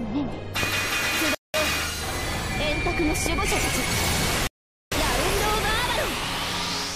胸に集え円卓の守護者たちラウンド・オブ・アバロン